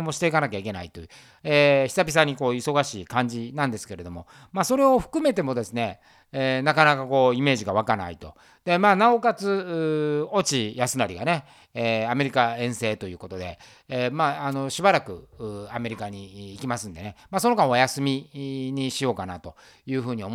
もしていかなきゃいけないという、えー、久々にこう忙しい感じなんですけれどもまあそれを含めてもですね、えー、なかなかこうイメージが湧かないとでまあなおかつ越智康成がね、えー、アメリカ遠征ということで、えまああのしばらくアメリカに行きますんでね、まあ、その間お休みにしようかなというふうに思